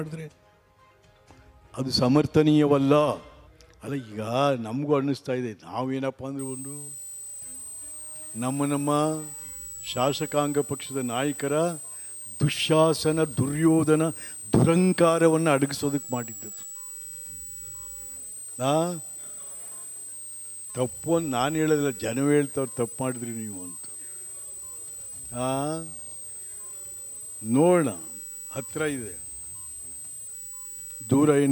ಮಾಡಿದ್ರೆ ಅದು ಸಮರ್ಥನೀಯವಲ್ಲ ಅಲ್ಲ ಈಗ ನಮಗೂ ಅನ್ನಿಸ್ತಾ ಇದೆ ನಾವೇನಪ್ಪ ಅಂದ್ರೆ ಒಂದು ನಮ್ಮ ನಮ್ಮ ಶಾಸಕಾಂಗ ಪಕ್ಷದ ನಾಯಕರ ದುಶಾಸನ ದುರ್ಯೋಧನ ದುರಂಕಾರವನ್ನು ಅಡಗಿಸೋದಕ್ಕೆ ಮಾಡಿದ್ದದು ತಪ್ಪು ಅಂತ ನಾನು ಹೇಳೋದಿಲ್ಲ ಜನ ಹೇಳ್ತಾವ್ರು ತಪ್ಪು ಮಾಡಿದ್ರಿ ನೀವು ಅಂತ ನೋಡೋಣ ಹತ್ತಿರ ಇದೆ ದೂರ